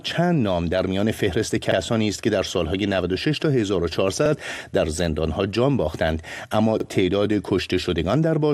چند نام در میان فهرست کسانی است که در سالهای 96 تا 1400 در زندانها جان باختند اما تعداد کشته شدگان در